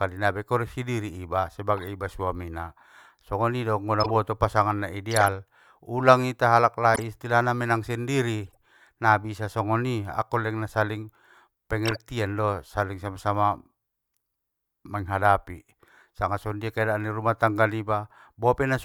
nai be songoni, koreksi diri iba sebagai iba suamina, songonido anggo nau boto pasangan na ideal, ulang ita halaklai istilahna menang sendiri, nabisa songoni, angkon leng nasaling pengertian do saling sama sama, manghadapi sanga songondia masalah ni rumah tangga niba bope